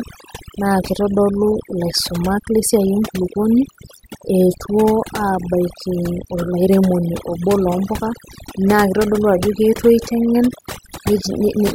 naa kitodolu ilaisumak lesiai enkulupuoni, eettuo aabaiki olairemoni, obo loo mpuka naa kitodolu ajo keetuo aitengen.ni